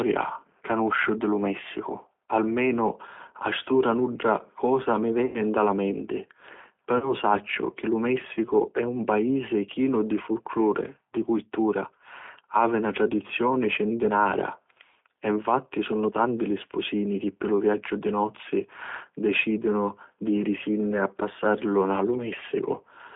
storia canusciu di lu Messicu, almenu a st'ura nudda cosa mi veni nta la menti. Però sacciu chi lu Messicu è un paisi chinu di Fulcluri, di culura. Havi na tradizioni cintinaria e nfatti sunnu tanti li spusini che pi lu viaggiu di nozzi dicidinu di jirisinni a passarilu a lu Messicu.